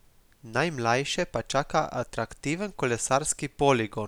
Najmlajše pa čaka atraktiven kolesarski poligon!